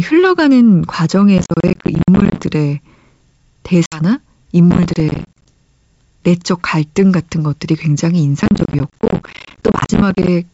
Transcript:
흘러가는 과정에서의 그 인물들의 대사나 인물들의 내적 갈등 같은 것들이 굉장히 인상적이었고 또 마지막에